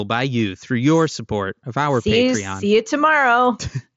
by you through your support of our see Patreon. You, see you tomorrow.